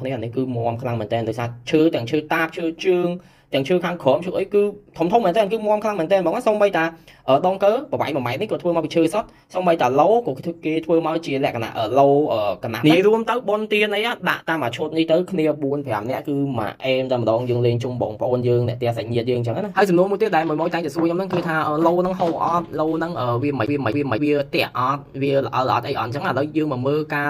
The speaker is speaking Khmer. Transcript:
់គ្នាអានេះគឺមមខ្លាំងមែនតើដោយសារឈើទាំងឈើតាបឈើជើងទាំងឈើខាងក្រោមឈើអីគឺធំធំមែនតើគឺមមខ្លាំងមែនតើបងសូម្បីតាដងកើប្រវែង1ម៉ែត្រនេះក៏ធ្វើមកពីឈើសតសូម្បីតាឡូក៏គេធ្វើមកជាលក្ខណៈឡូកណានេះរួមទៅប៉ុនទៀនអីដាក់តាមអាឈុតនេះទៅគ្នា4 5នាក់គឺមកអែមតែម្ដងយើងលេងជុំបងប្អូនយើងអ្នកផ្ទះសាច់ញាតិយើងអញ្ចឹងណាហើយសំណួរមួយទៀតដែលមួយមកតាំងតែសួរខ្ញុំហ្នឹងគឺថាឡូហ្នឹងហូរអត់ឡូហ្នឹងវាមិវាតាក់អត់វាល្អអត់អីអត់អញ្ចឹងឥឡូវយើងមកមើលការ